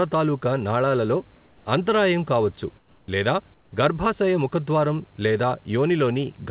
తాలూకా నాళాలలో అంతరాయం కావచ్చు లేదా గర్భాశయ ముఖద్వారం లేదా యోనిలోని